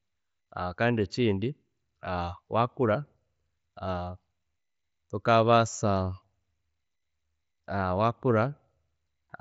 kandi ekindi waakura tokabaasa, waakura